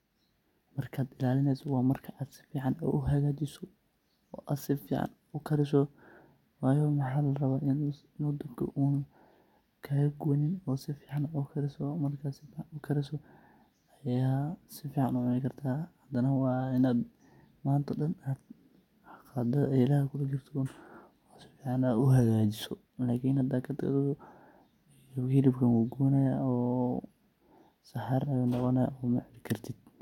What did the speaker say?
Marka aad ilalineyso waa marka aad si fican u hagajiso oo asiga sifican ukariso wayo maxaa la rawa in u dabka ka guwanin oo aad si fican ukariso marka aa sifican ukariso aya sifican ucuni kartaa hadana waa in aa manta dan xaqaadadha ilhey kugu jirto oo aa sifican u hagajiso hada katagto hilibkan wu guwanaya saxarir ayu noqonaya macuni kartid.